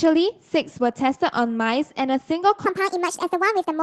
six were tested on mice and a single compound emerged as the one with the